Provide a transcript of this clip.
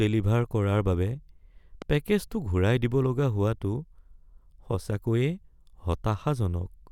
Deliver কৰাৰ বাবে পেকেজটো ঘূৰাই দিব লগা হোৱাটো সঁচাকৈয়ে হতাশাজনক।